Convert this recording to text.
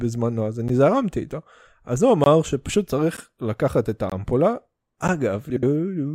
בזמנו, אז אני זרמתי איתו. אז הוא אמר שפשוט צריך לקחת את האמפולה. אגב,